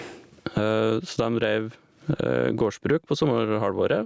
Så dem dreiv gårdsbruk på sommerhalvåret.